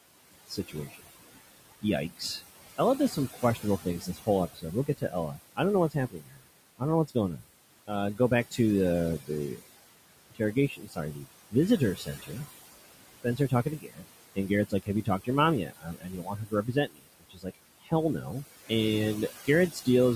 situation. Yikes. Ella does some questionable things this whole episode. We'll get to Ella. I don't know what's happening to her. I don't know what's going on. Uh, go back to the the interrogation. Sorry, the visitor center. Spencer talking to Garrett, and Garrett's like, "Have you talked to your mom yet? I, and you want her to represent me?" And Spencer's like, "Hell no." And Garrett's deal is